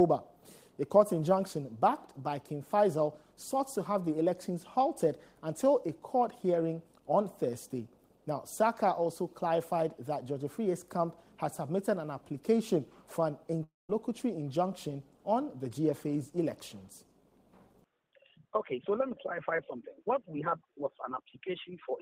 The court injunction, backed by King Faisal, sought to have the elections halted until a court hearing on Thursday. Now, Saaka also clarified that George Afriyie's camp had submitted an application for an interlocutory injunction on the GFA's elections. Okay, so let me clarify something. What we had was an application for